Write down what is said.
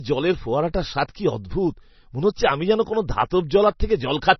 জলের ফোয়ারাটার স্বাদ কী অদ্ভুত! মনে হচ্ছে আমি যেন কোনো ধাতব জলার থেকে জল